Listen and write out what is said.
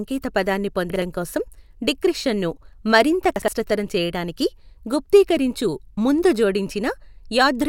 సంకేతపదాన్ని పొందడం కోసం డిక్రిప్షన్ను మరింత కష్టతరం చేయడానికి గుప్తీకరించు ముందు జోడించిన యాదృచ్ఛిక